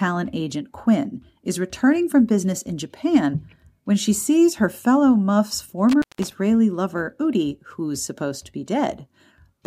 talent agent Quinn is returning from business in Japan when she sees her fellow Muff's former Israeli lover, Udi, who's supposed to be dead.